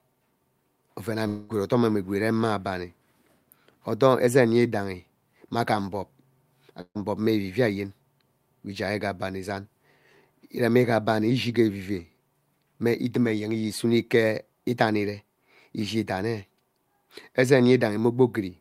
oven eme gwood odomaine gwood ireme abani adom. ezen yidaihi akabog, akabog me gee evvivei mme idum eyen igee sume ike idam iree ishi idaine ezen yidaihi me ogbogiri